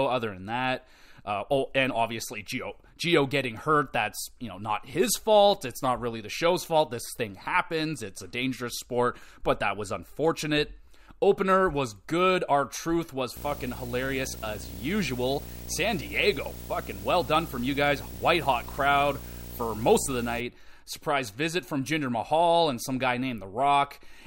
other than that uh, oh, and obviously Geo Geo getting hurt. That's you know not his fault. It's not really the show's fault. This thing happens. It's a dangerous sport, but that was unfortunate. Opener was good. R Truth was fucking hilarious as usual. San Diego, fucking well done from you guys. White hot crowd for most of the night. Surprise visit from Jinder Mahal and some guy named The Rock.